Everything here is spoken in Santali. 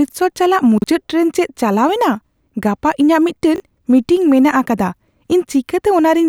ᱚᱢᱨᱤᱛᱥᱚᱨ ᱪᱟᱞᱟᱜ ᱢᱩᱪᱟᱹᱫ ᱴᱨᱮᱱ ᱪᱮᱫ ᱪᱟᱞᱟᱣ ᱮᱱᱟ ? ᱜᱟᱯᱟ ᱤᱧᱟᱜ ᱢᱤᱫᱴᱟᱝ ᱢᱤᱴᱤᱝ ᱢᱮᱱᱟᱜ ᱟᱠᱟᱫᱟ, ᱤᱧ ᱪᱤᱠᱟᱹᱛᱮ ᱚᱱᱟᱨᱮᱧ